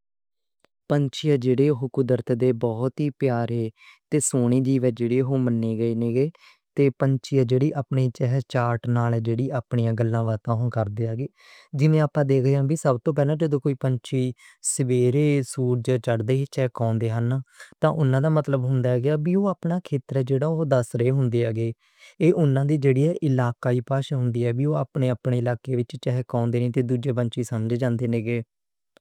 پنچھیان جےڑے او قدرت دے بہتی پیار اے تے سوہنے جیے جےڑے او مننے گے۔ تے پنچھیان جےڑے اپنے چاء چات نال، جےڑے اپنی اگلاں واتاں ہو کر دے اگے۔ جنھے آپاں دیکھیاں گے، سب توں پہلا جو کوئی سویرے سورج چڑھن دے ہی چہکیاں نال ت اوہناں دا مطلب ہوندا کی او اپنا کھیتر چناؤ ہو دس رئے ہون گے۔ ایہ انہاں دی جیڑی اے، علاقے دے باسی ہون دے، وکھ اپنے اپنے علاقے وچ چہک دے تے دوجے وانجوں